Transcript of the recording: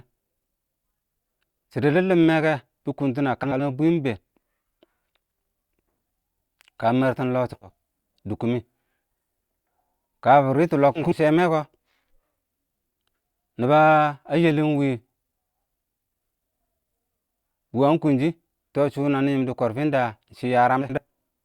shɪdɪ dɪ lɪmmɛkɛ bɪ kʊntʊ ə kəlmɛ bwɪm ɪng bɛɛn kə ɪng mərtɪn lɔ shɔ dɪ kʊmɪ kə kə bɪrɪtʊ lɔkɔm shɛnɛ ɪng kɔ, nɪbə ə yɛl ɪng wɪɪ, wəng kʊnshɪ tɔ shʊ nə nənɪ yɪmbɔ kɔrfɪ ɪng də shɪ ɪng yərəm dɛ